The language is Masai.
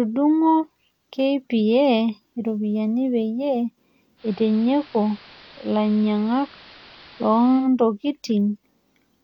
Etudunguo KPA iropiyiani peyie eitinyiku ilanyiankak loontokiting